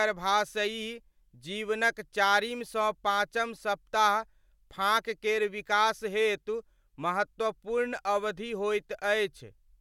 अन्तर्गर्भाशयी जीवनक चारिमसँ पाँचम सप्ताह फाँक केर विकास हेतु महत्वपूर्ण अवधि होइत अछि।